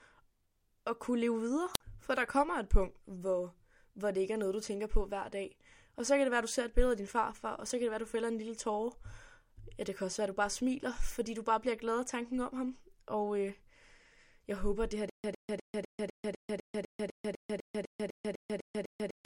at kunne leve videre. For der kommer et punkt, hvor, hvor det ikke er noget, du tænker på hver dag. Og så kan det være, at du ser et billede af din farfar, og så kan det være, at du fælder en lille tårer. Ja, det kan også være, at du bare smiler, fordi du bare bliver glad af tanken om ham. Og øh, jeg håber, at det her det